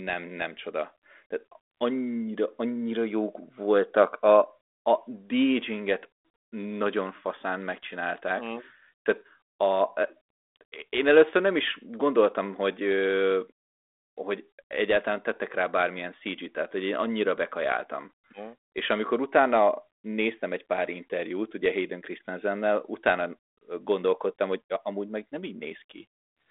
Nem, nem csoda. Tehát annyira, annyira jók voltak, a, a de nagyon faszán megcsinálták. Mm. Tehát a, én először nem is gondoltam, hogy, hogy egyáltalán tettek rá bármilyen CG, tehát hogy én annyira bekajáltam. Mm. És amikor utána néztem egy pár interjút, ugye Hayden Christensennel, utána gondolkodtam, hogy ja, amúgy meg nem így néz ki.